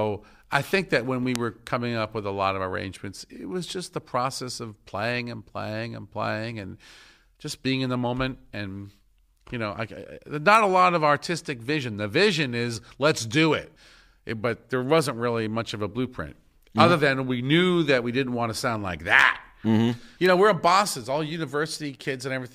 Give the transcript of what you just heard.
I think that when we were coming up with a lot of arrangements, it was just the process of playing and playing and playing and just being in the moment and. You know, I, not a lot of artistic vision. The vision is let's do it, it but there wasn't really much of a blueprint, mm-hmm. other than we knew that we didn't want to sound like that. Mm-hmm. You know, we're in Boston's all university kids and everything.